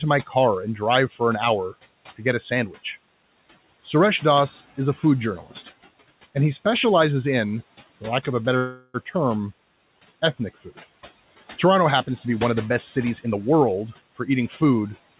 my car and drive for an hour to get a sandwich. Suresh Doss is a food journalist, and he specializes in, for lack of a better term, ethnic food. Toronto happens to be one of the best cities in the world for eating food from